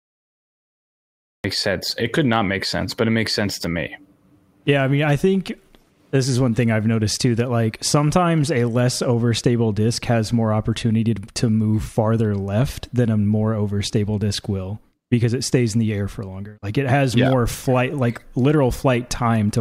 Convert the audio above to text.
makes sense. It could not make sense, but it makes sense to me. Yeah, I mean, I think this is one thing I've noticed too that like sometimes a less overstable disc has more opportunity to, to move farther left than a more overstable disc will because it stays in the air for longer. Like it has yeah. more flight, like literal flight time to